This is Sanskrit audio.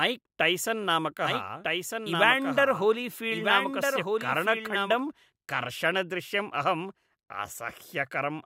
मैक् टैसन् नामकः इवाण्डर् होलीफील्ड् नामकस्य कर्णखण्डं कर्षणदृश्यम् अहम् असह्यकरम्